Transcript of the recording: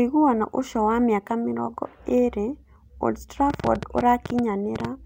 Ũiguano ũcio wa mĩaka mĩrongo ĩĩrĩ Old Trafford ũrakinyanĩra